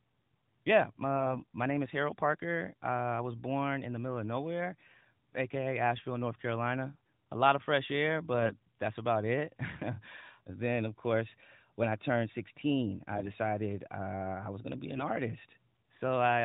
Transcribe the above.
Yeah, um, my name is Harold Parker. Uh, I was born in the middle of nowhere, aka Asheville, North Carolina. A lot of fresh air, but that's about it. then, of course, when I turned 16, I decided uh, I was going to be an artist. So I